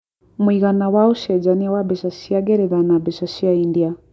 mũigana wa ũcejanĩa wa mbeca cĩa ngeretha na mbeca cĩa India